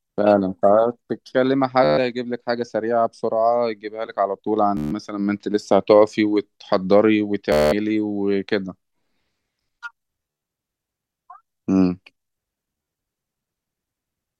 فعلا فبتتكلم مع حد هيجيب لك حاجة سريعة بسرعة يجيبها لك على طول عن مثلا ما انت لسه هتقفي وتحضري وتعملي وكده امم